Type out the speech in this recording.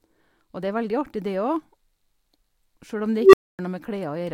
Og det er veldig artig det óg, sjøl om har noe med klær å